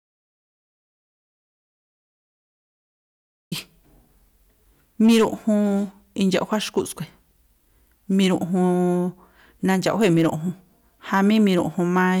miruꞌjun indxaꞌjuá xkúꞌ skui̱, miruꞌjun, nandxaꞌjuée̱ miruꞌjun, jamí miruꞌjun má